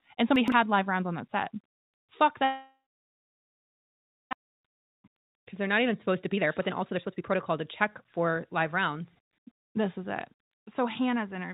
And somebody had live rounds on that set. Fuck because they're not even supposed to be there, but then also they're supposed to be protocol to check for live rounds. This is it. So Hannah's interview